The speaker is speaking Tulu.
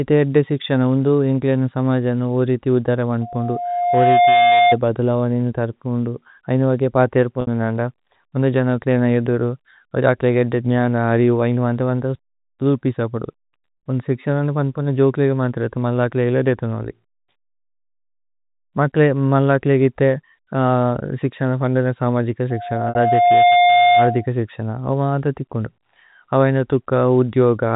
ഇതി ഏദ്ദേ സിക്സന ഉന്ദു ഏന്ഗ്ലേന സമജനു ഓരിതി। ഉദ്ദര മന്പുന്ദു ഓരിതി ഉന്ദി ഏദ്ദ ബദലവനേനു। തര്പുന്ദു അയ്നു വഗേ പാതേ ഏര്പുന്ദു നന്ദ ഉന്ദു। ജനക്ലേന ഏദ്ദുരു അക്ലേഗ ഏദ്ദ ജ്ഞന അരിവു। അയ്നു വന്തേ വന്തേ രുദു പിസപദു ഉന്ദു സിക്സനനു। പന്പുന്ദു ജോക്ലേഗ മന്ത്രതു മന്ലക്ലേഗ ലദേതനു। വലി മന്ലക്ലേഗ ഇത്തേ സിക്സന। പന്ദന സമജിക സിക്സന അദജകിഅ സിക്സന। അര്ധിക സിക്സന അവ മാന്ത തികുന്ദു അവൈന। ഥുക്ക ഉധിയോഗ